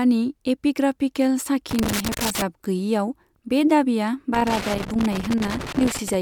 Epigraphical साखीनि हेफाजाब गैयैआव बे दाबिया बाराद्राय बुंनाय होन्ना नेवसिजायो।